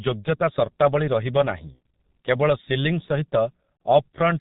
ଯୋଗ୍ୟତା ସର୍ତ୍ତାବଳୀ ରହିବ ନାହିଁ, କେବଳ ସିଲିଂ ସହିତ ଅପ୍‌ଫ୍ରଣ୍ଟ